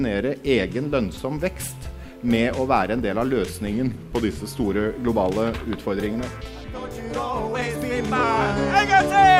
kombinere egen lønnsom vekst med å være en del av løsningen på disse store globale utfordringene. Don't you